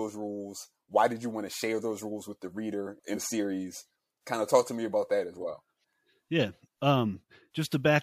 those rules? Why did you want to share those rules with the reader in the series? Kind of talk to me about that as well. Yeah. Um just to back